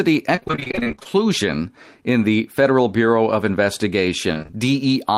equity, and inclusion in the Federal Bureau of Investigation. DEI,